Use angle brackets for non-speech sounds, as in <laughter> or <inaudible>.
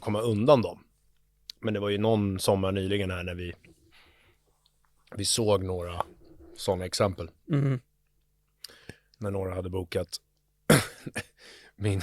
komma undan dem. Men det var ju någon sommar nyligen här när vi, vi såg några sådana exempel. Mm. När några hade bokat <coughs> min,